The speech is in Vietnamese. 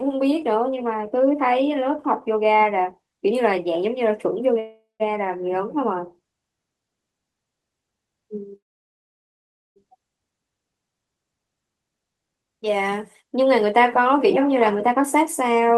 cũng không biết nữa nhưng mà cứ thấy lớp học yoga là kiểu như là dạng giống như là chuẩn yoga là người lớn không à Ừ. dạ nhưng mà người ta có kiểu giống như là người ta có sát sao